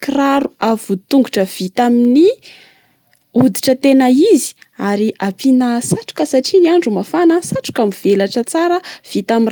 kiraro avo voditongotra vita amin'ny hoditra tena izy. Ary ampiana satroka satria ny andro mafana, satroka mivelatra tsara vita amin'ny